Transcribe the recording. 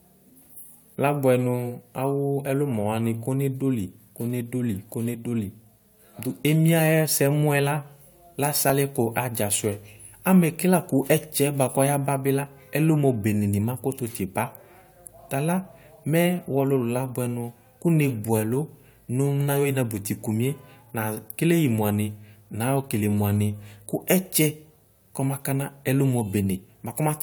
Labʋɛ nʋ awʋ ɛlʋmɔ wani kɔne doli kɔne dde kɔne doli emie ayɛsɛ mʋɛla lasale kʋ adzasʋɛ amɛke lakʋ ɛtsɛ yɛ bʋakʋ ɔyaba bila ɛlʋmɔ beneni makʋfʋ tsiba tala mɛ wʋ ɔlʋlʋ la labʋɛnʋ kʋne bʋ ɛlʋ nʋ nayɔ inabʋtiko emie nakele yi mʋani nayɔ kele mʋani kʋ ɛtsɛ kɛmakana ɛlʋmɔ bene buakɔmaysi